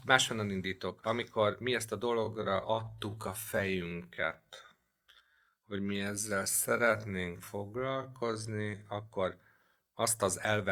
máshonnan indítok. Amikor mi ezt a dologra adtuk a fejünket, hogy mi ezzel szeretnénk foglalkozni, akkor azt az elvet